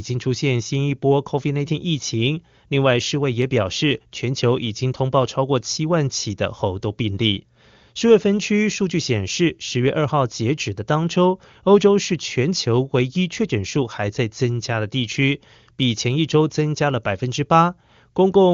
经出现新一波 COVID-19 疫情。另外，世卫也表示，全球已经通报超过七万起的猴痘病例。世卫分区数据显示，十月二号截止的当周，欧洲是全球唯一确诊数还在增加的地区。比前一周增加了百分之八。公共